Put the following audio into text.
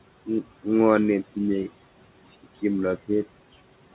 Ngone tinyei kimnatet